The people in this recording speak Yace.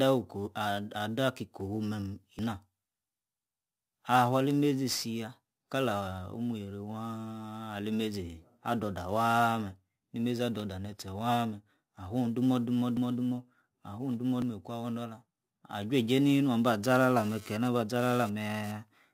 Afu ali-imezi-isi ya kalor omu yie-rier waa waa kalo-omu yie-rie waa ali-imezi adoda waa mer ni mezi adoda netie waa mer awu domo-domo awu domo-domo iku wa idola aju-ejie ni nu aba za-alalea amem yayah